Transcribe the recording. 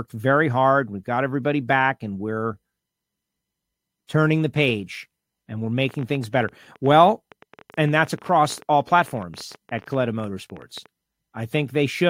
very hard. We've got everybody back and we're turning the page and we're making things better. Well, and that's across all platforms at Kalitta Motorsports. I think they